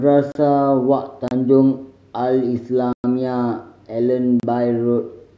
Madrasah Wak Tanjong Al Islamiah Allenby Road